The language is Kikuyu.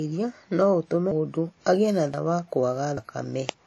no ũtũme mũndũ agĩe na wa kwaga thakame.